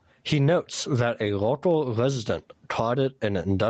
He notes that a local resident called it an